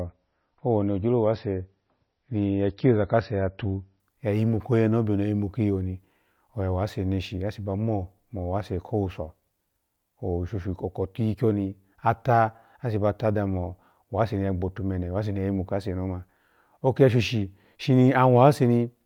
woni ogyo wase ya tu oga wase meshi, ase ba mo mowo se kowuso, owoshosho kykyikyoni ata, ase ba ta dami ma owase ni ya yimu kasuse ni omo oki ya shoshi shi awase ni